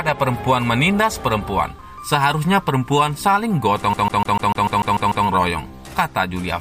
perempuan menindas perempuan. Seharusnya perempuan saling gotong royong, kata Julia